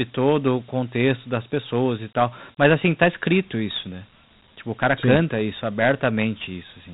todo o contexto das pessoas e tal, mas assim tá escrito isso, né? Tipo, o cara Sim. canta isso abertamente isso assim.